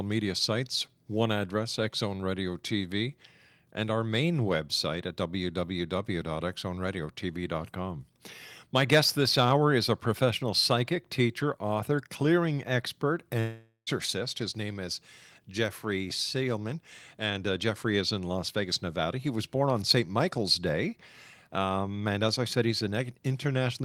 media sites, one address, X Zone Radio TV, and our main website at www.xzoneradiotv.com. My guest this hour is a professional psychic, teacher, author, clearing expert, and exorcist. His name is Jeffrey Seelman, and uh, Jeffrey is in Las Vegas, Nevada. He was born on St. Michael's Day. Um, and as I said, he's an internationally